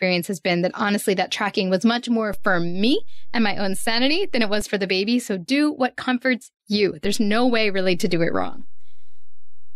experience has been that honestly, that tracking was much more for me and my own sanity than it was for the baby. So do what comforts you. There's no way really to do it wrong.